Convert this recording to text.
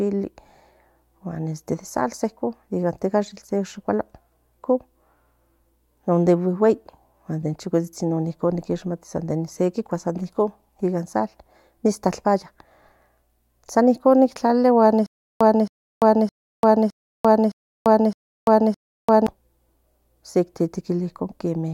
chile salsa icon she shucuala non de gueguey de se kikuas san de icon ican sal san icon tlaliliabocuel tequiquilia